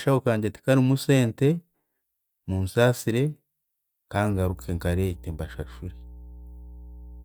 kangye tikarimu sente, munsaasire, kangaruke nkareete mbashashure.